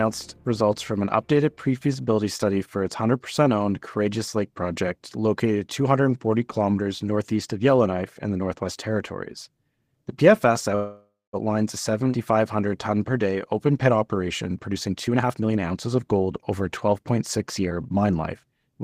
announced results from an updated pre-feasibility study for its 100% owned Courageous Lake project, located 240 kilometers northeast of Yellowknife in the Northwest Territories. The PFS outlines a 7,500 ton per day open pit operation producing 2.5 million ounces of gold over a 12.6 year mine life